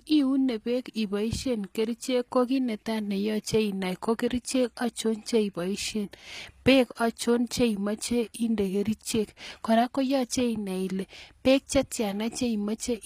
iunee peek ipaisheen kericheek koyache inae ileee peek chetyaaa chekindaii